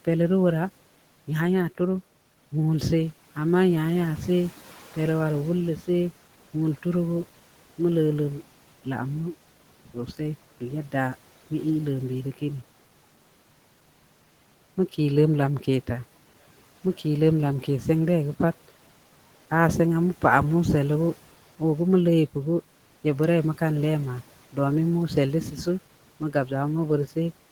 peluru wura nya-nya tuuru wuu sa'ay nya-nya sa'ay pere wara wal le sa'ay wul tuuru gue mu le lam lam na sosai yadda ii lam bere kii nii ma kii lum lum ke ta mu kii lam lamke siindegue pata sa'ay cam um pamu gue wu gum le ku gue ya bere wa kam le ma domin musii le sii suu ma gabza ma bar sii